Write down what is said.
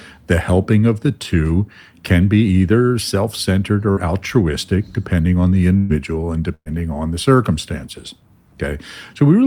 the helping of the two can be either self centered or altruistic, depending on the individual and depending on the circumstances. Okay. So we really